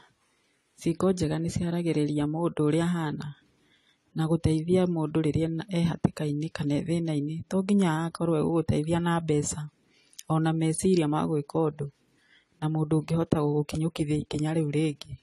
ciĩko njega nĩ ciaragĩrĩria mũndũ ũrĩa ahana, na gũteithia mũndũ rĩrĩa e hatĩka-inĩ, kana e thĩna-inĩ, to nginya agakorwo egũgũteithia na mbeca, ona meciria magũĩka ũndũ, na mũndũ ũngĩhota gũgũkinyokĩria ikinya rĩu rĩngĩ